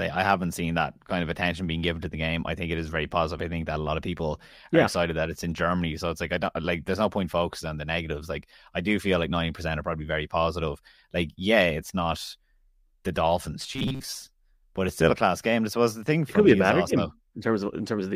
say, I haven't seen that kind of attention being given to the game. I think it is very positive. I think that a lot of people are excited that it's in Germany. So it's like I don't like. There's no point focusing on the negatives. Like I do feel like ninety percent are probably very positive. Like yeah, it's not the Dolphins Chiefs, but it's still a class game. This was the thing. For it could me, be a better game in terms of in terms of